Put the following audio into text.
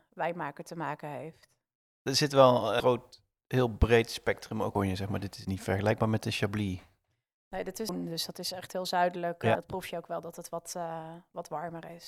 wijnmaker te maken heeft. Er zit wel groot heel breed spectrum ook het zeg maar. Dit is niet vergelijkbaar met de Chablis. Nee, dit is Boon, dus dat is echt heel zuidelijk. Eh, dat proef je ook wel, dat het wat, uh, wat warmer is.